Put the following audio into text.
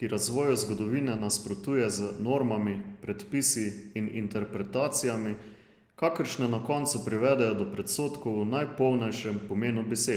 ki razvoju zgodovine nasprotuje z normami, predpisi in interpretacijami, kakršne na koncu privedejo do predsodkov v najpolnejšem pomenu besede.